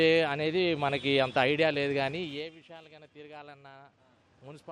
అనేది మనకి అంత ఐడియా లేదు కానీ ఏ విషయాలకైనా తిరగాలన్నా మున్సిపాలిటీ